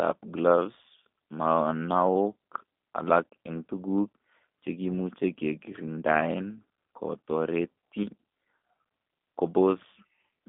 an gloves, munaok alak en tuguk chekimuche kekiringdaen kotoreti kobos